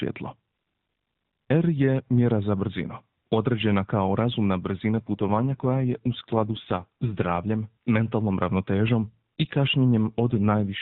svjetlo. R je mjera za brzinu, određena kao razumna brzina putovanja koja je u skladu sa zdravljem, mentalnom ravnotežom i kašnjenjem od najviše